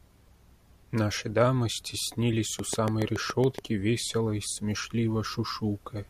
Наши дамы стеснились у самой решетки, весело и смешливо шушукая.